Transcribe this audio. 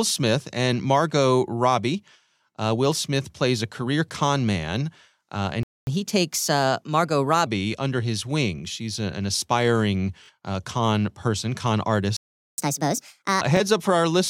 Smith and Margot Robbie. Uh, Will Smith plays a career con man, uh, and he takes uh, Margot Robbie under his wing. She's a, an aspiring con person, con artist, I suppose. Uh, heads up for our